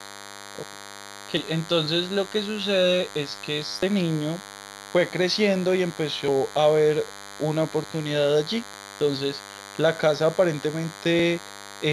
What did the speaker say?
Ok, entonces lo que sucede es que este niño fue creciendo y empezó a ver una oportunidad allí. Entonces, la casa aparentemente